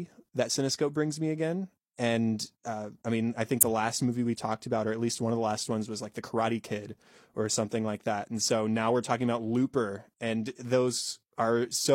that Cinescope brings me again. And uh, I mean, I think the last movie we talked about, or at least one of the last ones, was like The Karate Kid or something like that. And so now we're talking about Looper and those are so